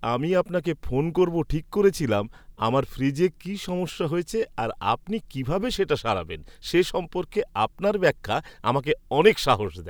আমি আপনাকে ফোন করব ঠিক করেছিলাম, আমার ফ্রিজে কী সমস্যা হয়েছে আর আপনি কীভাবে সেটা সারাবেন সে সম্পর্কে আপনার ব্যাখ্যা আমাকে অনেক সাহস